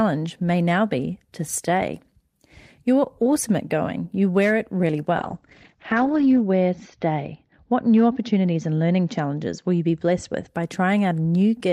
challenge may now be to stay. You are awesome at going. You wear it really well. How will you wear stay? What new opportunities and learning challenges will you be blessed with by trying out a new